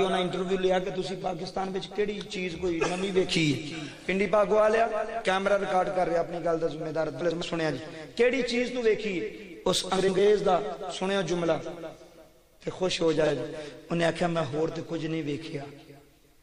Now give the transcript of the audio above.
ਉਹਨਾਂ ਇੰਟਰਵਿਊ ਲਿਆ ਕਿ ਤੁਸੀਂ ਪਾਕਿਸਤਾਨ ਵਿੱਚ ਕਿਹੜੀ ਚੀਜ਼ ਕੋਈ ਨਵੀਂ ਵੇਖੀ ਹੈ ਪਿੰਡੀ ਪਾਗਵਾ ਲਿਆ ਕੈਮਰਾ ਰਿਕਾਰਡ ਕਰ ਰਿਹਾ ਆਪਣੀ ਗੱਲ ਦਾ ਜ਼ਿੰਮੇਦਾਰ ਜੁਮਲੇ ਸੁਣਿਆ ਜੀ ਕਿਹੜੀ ਚੀਜ਼ ਤੂੰ ਵੇਖੀ ਉਸ ਅੰਗਰੇਜ਼ ਦਾ ਸੁਣਿਆ ਜੁਮਲਾ ਤੇ ਖੁਸ਼ ਹੋ ਜਾਏ ਉਹਨੇ ਆਖਿਆ ਮੈਂ ਹੋਰ ਤੇ ਕੁਝ ਨਹੀਂ ਵੇਖਿਆ